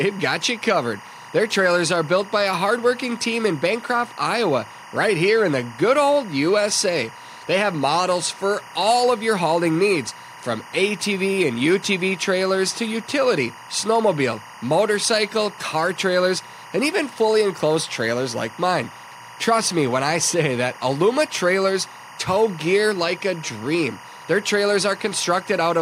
they've got you covered. Their trailers are built by a hardworking team in Bancroft, Iowa, right here in the good old USA. They have models for all of your hauling needs, from ATV and UTV trailers to utility, snowmobile, motorcycle, car trailers, and even fully enclosed trailers like mine. Trust me when I say that Aluma Trailers tow gear like a dream. Their trailers are constructed out